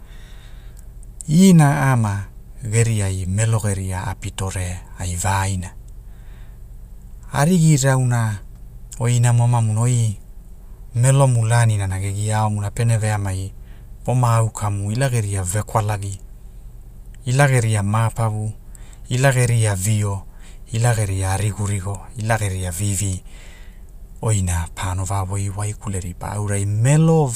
ina ama, geriai melo geria apitore ai vaiina, arigi rauna, oi inam- amamuna oi, melomu lanirana ge gia aomuna pene veamai, po ma au kama ilageria vekwalagi, ila maa lavu, ila geria vio, ila geria arigurigu, ila geria vivi, oina pano va woi waikule ria aurai melo